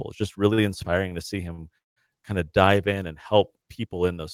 it's just really inspiring to see him kind of dive in and help people in those